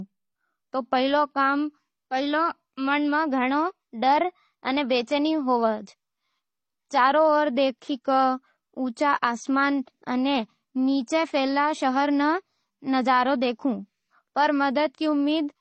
तो पहिला मन में घणो डर अने बेचैनी हो जावे। चारों ओर देखके, ऊंचे आसमान अने नीचे फैले शहर रो नजारा देखूं, पर मदद की उम्मीद